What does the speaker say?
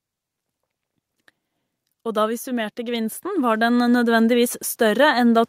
Og da vi summerte gevinsten var den nødvendigvis større enn da